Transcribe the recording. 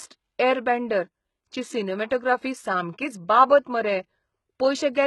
last airbender" ची cinematography सामकीच बाबत मरे, पयशे